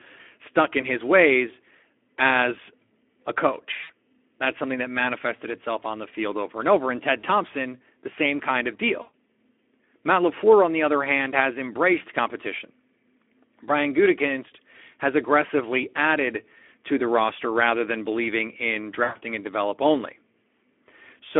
stuck in his ways as a coach? That's something that manifested itself on the field over and over. And Ted Thompson, the same kind of deal Matt LaFleur, on the other hand, has embraced competition. Brian Gutekunst has aggressively added to the roster rather than believing in drafting and develop only.